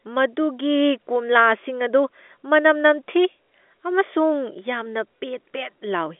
ꯃꯗꯨꯒꯤ ꯀꯣꯝꯂꯥꯁꯤꯡ ꯑꯗꯨ ꯃꯅꯝ ꯅꯝꯊꯤ ꯑꯃꯁꯨꯡ ꯌꯥꯝꯅ ꯄꯦꯠ ꯄꯦꯠ ꯂꯥꯎꯏ꯫